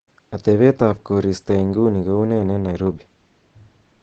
atebeet ab koristo inguni kounee en nairobi